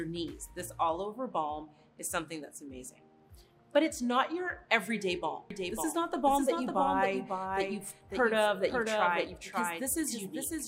knees. This all over balm is something that's amazing. But it's not your everyday balm. This is not the balm that you buy, that you've heard of, that you've tried, because this is unique.